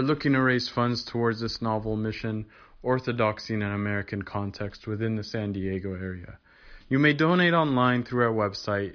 looking to raise funds towards this novel mission, orthodoxy in an American context within the San Diego area. You may donate online through our website,